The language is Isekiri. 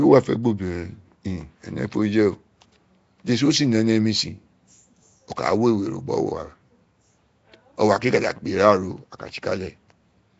we gba fe gba obiren reen in ene fori je oro ne sin wo ne ni emi sin o ka wewe gbi owa ro o wa ke ka da kpe ira ro a ka tsi ka le